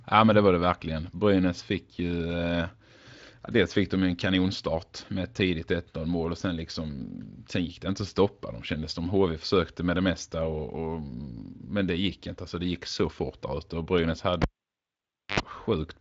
Ja, men det var det verkligen. Brynäs fick ju... Eh, dels fick de en kanonstart med ett tidigt 1-0 mål och sen liksom... Sen gick det inte att stoppa dem kändes som. HV försökte med det mesta och, och, Men det gick inte, alltså det gick så fort där ute och Brynäs hade sjukt